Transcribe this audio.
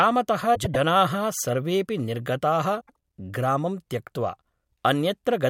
ग्रामतः जनाः सर्वेऽपि निर्गताः ग्रामं त्यक्त्वा अन्यत्र